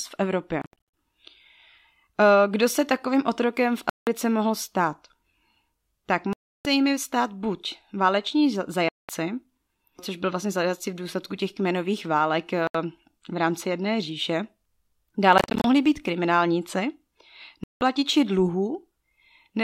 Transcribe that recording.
v Evropě. Eh, kdo se takovým otrokem v Africe mohl stát? Tak se jimi stát buď váleční zajatci, což byl vlastně zajatci v důsledku těch kmenových válek eh, v rámci jedné říše, Dále to mohli být kriminálníci, neplatiči dluhů,